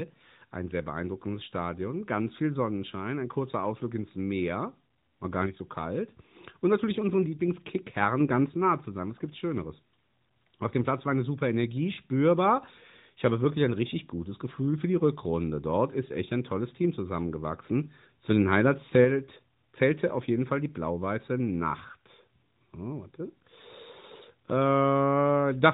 ein sehr beeindruckendes Stadion. Ganz viel Sonnenschein, ein kurzer Ausflug ins Meer, war gar nicht so kalt. Und natürlich unseren Lieblingskickherren ganz nah zusammen. Es gibt Schöneres? Auf dem Platz war eine super Energie, spürbar. Ich habe wirklich ein richtig gutes Gefühl für die Rückrunde. Dort ist echt ein tolles Team zusammengewachsen. Zu den Highlights zählt, zählte auf jeden Fall die blau-weiße Nacht. Oh, warte. Äh, dass